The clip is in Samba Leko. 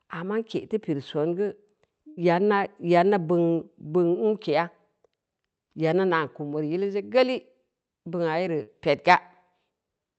amma n ke’ teu pireu soon gou, yan n na beung u’ke ya, yana na’n kum meureu yileu ze geuli, beungna yere ped ga.